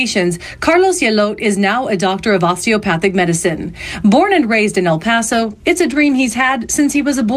rotations, Carlos Yelot is now a doctor of osteopathic medicine. Born and raised in El Paso, it's a dream he's had since he was a